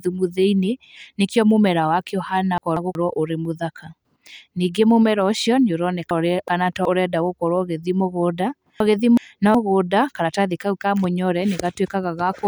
thumu thĩiniĩ, nĩkĩo mũmera wake ũhana gũkorwo ũrĩ mũthaka. Ningĩ mũmera ũcio nĩ ũronekana ta ũrenda gũkorwo ũgĩthiĩ mũgũnda. Na ũgĩthiĩ mũgũnda karatathi kau ka mũnyore nĩ gatuĩkaga